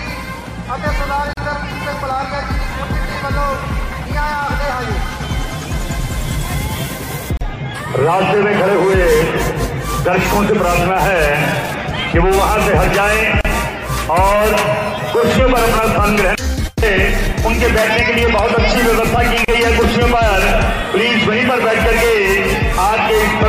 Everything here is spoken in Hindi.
रास्ते में खड़े हुए दर्शकों से प्रार्थना है कि वो वहां से हट जाएं और कुर्सियों पर अपना स्थान ग्रहण उनके बैठने के लिए बहुत अच्छी व्यवस्था की गई है कुर्सियों पर प्लीज वहीं पर बैठ करके आज के इस